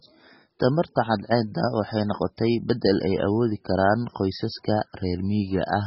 Tamarta cadceedda waxay noqotay beddel ay awoodi karaan qoysaska reer miyiga ah.